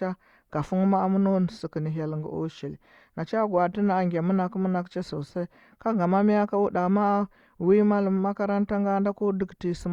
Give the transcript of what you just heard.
cha gubu ma a mɚno seke ne hyel nge o shili na cha gwa ate na’o gya manakeu menakeu cha sosai ka ngama mie kwa ɗa ma’a wi mallum makaranta nga nda ko dekte nyi se